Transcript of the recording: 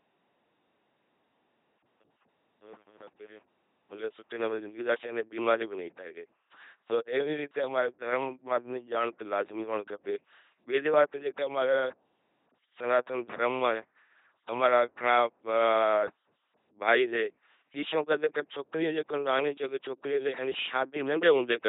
ریت اماں نے دھرم نی جانڑ تو لازمی ہوئنڑ کھپے پہلی وات کہ اماں را سناتن دھرم ماں اہیں اماں را گھنڑا بھائی سے ای شوں کریں نانہی شوکریوں لئی شادی ننڈھے ہوندے